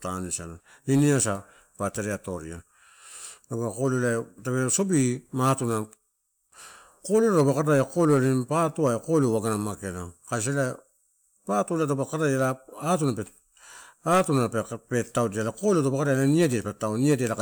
anisala ine asa pa tere aatoria tape sobi ma atu na, kokoleula taupe kada alon pato kokoleu na uagu mageala kasi ela pato taupe kada atuna pe tataudia, are kokoleu taupe kada ela niadia dipa tataua,